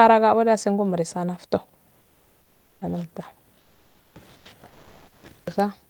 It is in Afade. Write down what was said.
karasada dasi ngumuni snftu